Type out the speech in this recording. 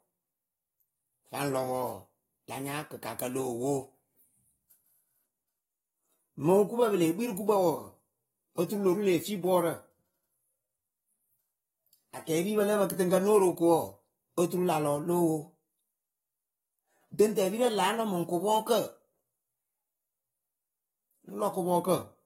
si ŋwɨ. faŋ lɔ ŋwɨ wɔɔ la nya kɨkakǝ loh wo. Mɨŋ okupǝ pɨ lee kpi rɨ gukpǝ wɔɔ anyɩŋ lée fi bɔɔrǝ akɛɛpiipǝ lǝ ǝpǝ no oro ko wɔɔ oturu la lɔ lóo wo. Dɨŋtǝpirǝ láa lɔ mɨŋ kɨpɔɔkǝ ŋ lɔ kɨpɔɔkǝ